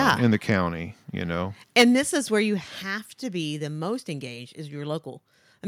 yeah, in the county, you know. And this is where you have to be the most engaged is your local. I